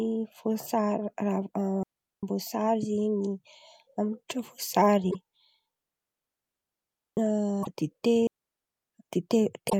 voasary ravim-boasary zen̈y amin'ny tsaho voasary dite vera